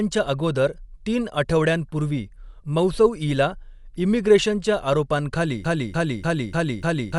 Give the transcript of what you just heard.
अगोदर तीन आठवड्यांपूर्वी मौसौईला इमिग्रेशनच्या आरोपांखाली